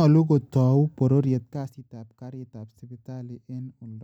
kotou bororyet kasit ap Karit ap Sipitali en oldo